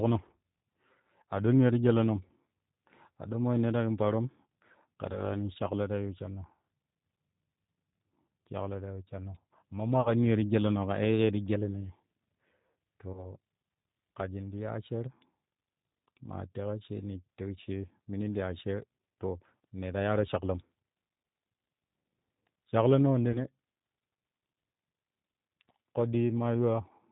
ɗokno ado niyo ti jelenom a do mono ta yuun paarom ke ta weyani shaƙƙo ta yiu shanno sheklo la yi shanno amma ma ka niyo jeleno kaa ye ke ti jeleno ye to kajin ti ya asher ma leƙa she nen teu she minin te ya asher to ne ta yaaro shaldom sheklono wendene koɗɗi ma yuwa